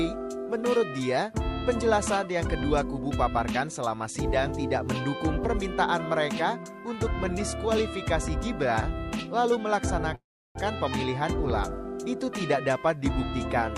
Menurut dia, penjelasan yang kedua kubu paparkan selama sidang tidak mendukung permintaan mereka untuk mendiskualifikasi Gibran, lalu melaksanakan pemilihan ulang. Itu tidak dapat dibuktikan